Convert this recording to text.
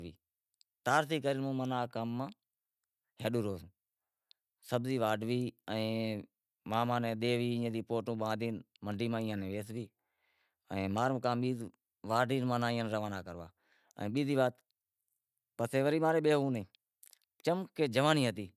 سبزی واڈھوی ائیں ماماں نیں ڈیوی ائیں تھی منڈی ماہویں ویسوی ماں رو کام واڈھوی ایئاں ناں روانا کرواں ائیں بیزی وات پسے وری امیں بیہوں نیں، چم کہ جوانی ہتی،